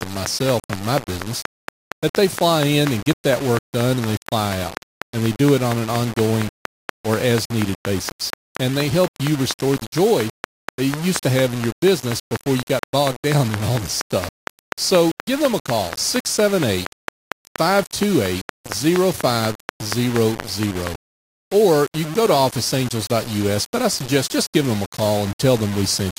them myself in my business. That they fly in and get that work done, and they fly out, and they do it on an ongoing or as needed basis. And they help you restore the joy that you used to have in your business before you got bogged down in all this stuff. So give them a call, 678 528 0500. Or you can go to officeangels.us, but I suggest just give them a call and tell them we sent